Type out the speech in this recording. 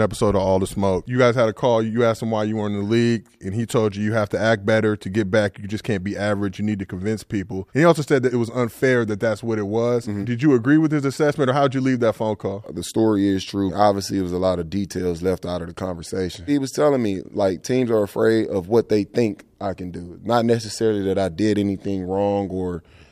episode of All the Smoke. You guys had a call. You asked him why you weren't in the league, and he told you you have to act better to get back. You just can't be average. You need to convince people. And he also said that it was unfair that that's what it was. Mm-hmm. Did you agree with his assessment, or how'd you leave that phone call? The story is true. Obviously, it was a lot of details left out of the conversation. He was telling me, like, teams are afraid of what they think I can do. Not necessarily that I did anything wrong or –